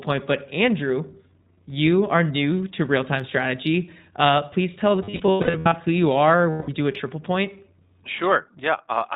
Point. But, Andrew, you are new to real time strategy. Uh, please tell the people a bit about who you are, you do at Triple Point. Sure. Yeah. Uh,